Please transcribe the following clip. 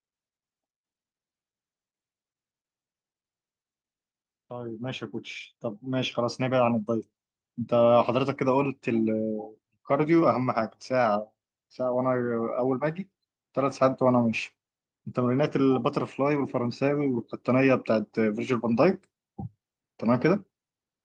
طيب ماشي يا كوتش طب ماشي خلاص نبعد عن الدايت أنت حضرتك كده قلت ال- الكارديو أهم حاجة ساعة ساعة وأنا أول ما أجي ثلاث ساعات وأنا ماشي تمرينات الباترفلاي والفرنساوي والقطنية بتاعت فيرجيل فان دايك تمام كده